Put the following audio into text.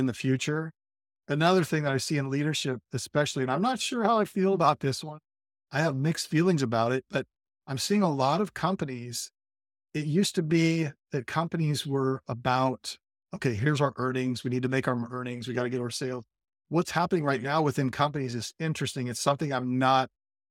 the future. Another thing that I see in leadership, especially, and I'm not sure how I feel about this one. I have mixed feelings about it, but I'm seeing a lot of companies. It used to be that companies were about, okay, here's our earnings. We need to make our earnings. We got to get our sales. What's happening right now within companies is interesting. It's something I'm not